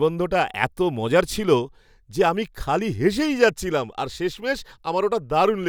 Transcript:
নিবন্ধটা এত মজার ছিল যে, আমি খালি হেসেই যাচ্ছিলাম আর শেষমেশ আমার ওটা দারুণ